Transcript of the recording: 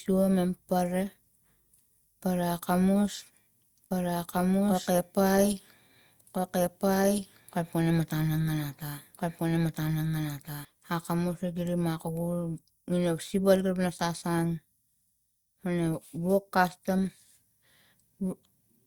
isua mam pare. pare akamus kokaepai kalapang mata ina ngan ata akamus giri ma kovul ina siva giri sasang pana wok kastom